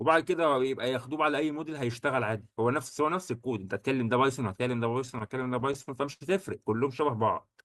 وبعد كده يبقى ياخدوه على اي موديل هيشتغل عادي هو نفس هو نفس الكود انت هتكلم ده بايثون هتكلم ده بايثون هتكلم ده بايثون فمش هتفرق كلهم شبه بعض